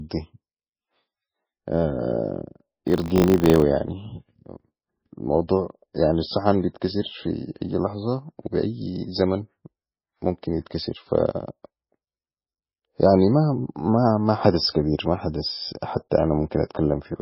يرضيني بيهو يعني الموضوع الصحن بتكسر في أي لحظة وفي أي زمن ممكن يتكسر يعني ماحدث ماحدث كبير حتي أنا ممكن اتكلم فيهو